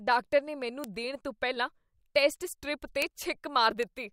Doctor ਨੇ ਮੈਨੂੰ ਦੇਣ ਤੋਂ ਪਹਿਲਾਂ ਟੈਸਟ ਸਟ੍ਰਿਪ 'ਤੇ ਛਿੱਕ ਮਾਰੀ ਦਿੱਤੀ।